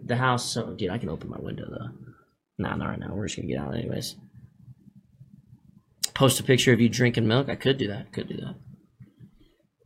the house so. Dude, I can open my window though. Nah, not right now. We're just gonna get out anyways. Post a picture of you drinking milk. I could do that. Could do that.